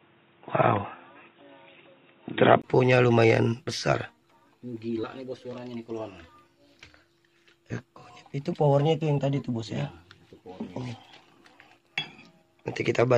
Wow traponya lumayan besar. Gila nih bos suaranya nih keluar. Ekonya itu powernya itu yang tadi tuh bos ya. ya itu Nanti kita